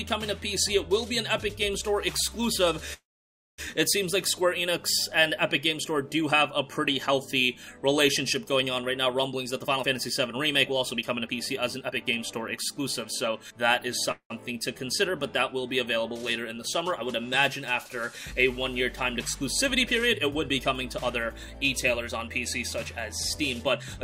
coming to PC. It will be an Epic Game Store exclusive. It seems like Square Enix and Epic Game Store do have a pretty healthy relationship going on right now. Rumblings that the Final Fantasy VII Remake will also be coming to PC as an Epic Game Store exclusive, so that is something to consider, but that will be available later in the summer. I would imagine after a one-year timed exclusivity period, it would be coming to other e-tailers on PC such as Steam, but